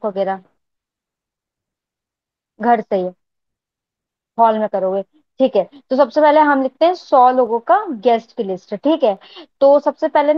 वगैरह घर से ही हॉल में करोगे ठीक है तो सबसे पहले हम लिखते हैं सौ लोगों का गेस्ट की लिस्ट ठीक है तो सबसे पहले